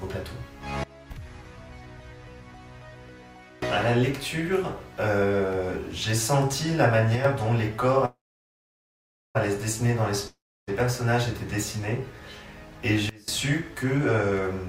au plateau. À la lecture, euh, j'ai senti la manière dont les corps allaient se dessiner dans l'espace, personnages étaient dessinés, et j'ai su que euh,